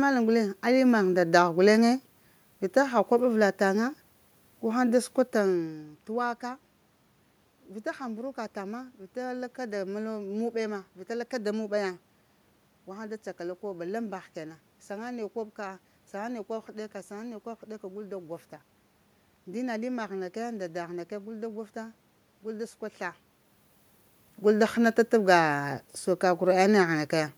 mallam guleŋ alli magh nda dagh guleŋe vita haha koɓ avəla taŋa gu haŋ da səkwa ŋ tuwaka, vita ha mburaka taŋ ma, vita la kɗa mul muɓe ma, vita la kada muɓa, gu haŋ da akala koɓo kambagh ke nan saŋa naya koɓ kap, saŋga na ya koɓ heɗeka gul da gwaffa, ndina li magh nda dagh na ka ya gul da gwaffa gul da səkwa sla gul da hənata tabga soka qur'ani yah na kaya,